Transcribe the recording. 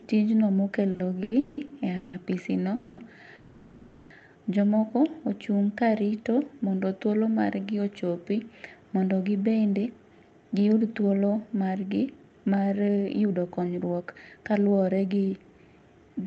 tijno mokelogi e apisino. Jomoko ochung' karito mondo thuolo mar gi ochopi, mondo gin bende giyud thuolo margi mar yudo konyruok kaluwore gi